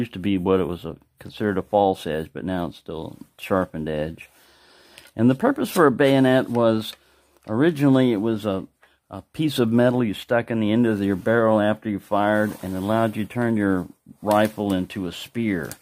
used to be what it was a, uh, considered a false edge, but now it's still sharpened edge. And the purpose for a bayonet was originally it was a, a piece of metal you stuck in the end of your barrel after you fired and allowed you to turn your rifle into a spear.